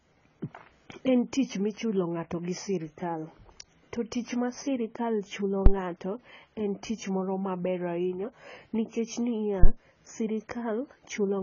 en tich mi ichulo ng'ato gi sirkal to tich ma sirkal chulo ng'ato ,en tich ma ber ainya. Nikech ni ya sirkal chulo